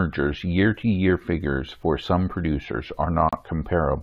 mergers, year-to-year figures for some producers are not comparable.